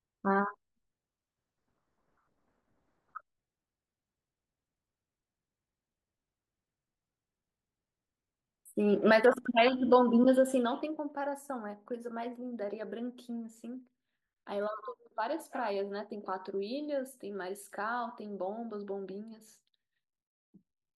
Ah, sim. Mas as praias de Bombinhas, assim, não tem comparação, é a coisa mais linda, areia branquinha, assim. Aí lá tem várias praias, né? Tem Quatro Ilhas, tem Mariscal, tem Bombas, Bombinhas.